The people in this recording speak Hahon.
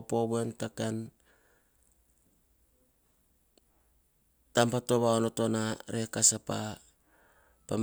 opovoinu ta kain tara to vaonota rekas